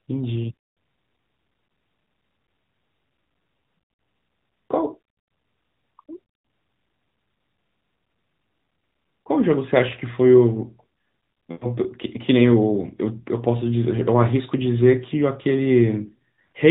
Entendi. Qual, qual jogo você acha que foi o. que, que nem o. Eu, eu posso dizer, eu arrisco dizer que aquele